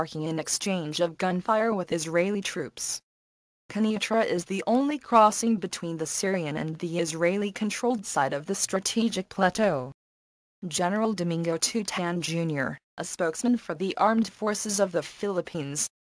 sparking an exchange of gunfire with Israeli troops. Quneitra is the only crossing between the Syrian and the Israeli-controlled side of the strategic plateau. General Domingo Tutaan Jr., a spokesman for the armed forces of the Philippines,